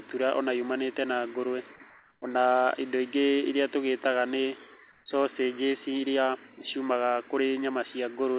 mĩtura ona yumanĩte na ngũrũwe, ona indo ingĩ iria tũgĩtaga nĩ sausages irĩa ciumaga kũrĩ nyama cia ngũrũwe